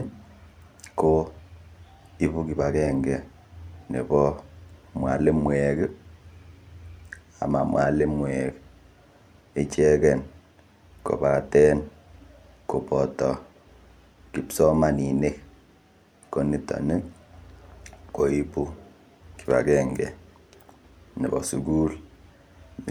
ko ibu kipagenge nebo mwalimuek ama ma mwalimuek ichegen kobaten koboto kipsomaninik ko niton koibu kipagenge nebo sugul